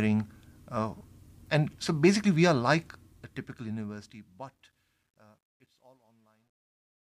Uh, and so basically we are like a typical university, but uh, it's all online,